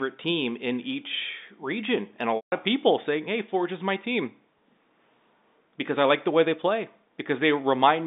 team in each region, and a of people saying, "Hey, Forge is my team." Because I like the way they play because they remind